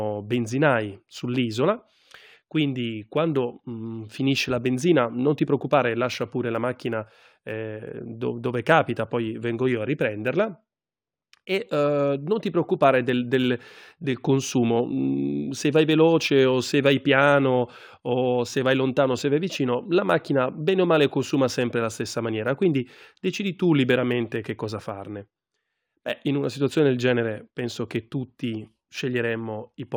benzinai sull'isola quindi quando mh, mhmm, finisce la benzina non ti preoccupare, lascia pure la macchina eh, do- dove capita, poi vengo io a riprenderla e uh, non ti preoccupare del, del, del consumo, mhmm, se vai veloce o se vai piano o se vai lontano o se vai vicino, la macchina bene o male consuma sempre la stessa maniera, quindi decidi tu liberamente che cosa farne. Beh, in una situazione del genere penso che tutti sceglieremmo i